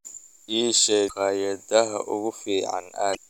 ii sheeg makhaayadaha ugu fiican